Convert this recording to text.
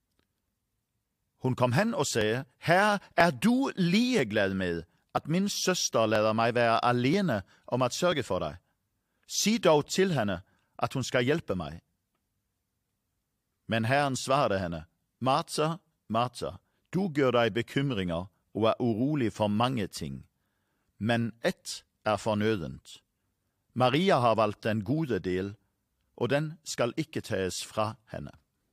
Hun kom hen og sier, Herre, er du ligeglad med at min søster lader meg være alene om å sørge for deg? Si dog til henne at hun skal hjelpe meg. Men Herren svarte henne, Martha, Martha, du gjør deg bekymringer og er urolig for mange ting, men ett er fornødent. Maria har valgt den gode del, og den skal ikke tas fra henne.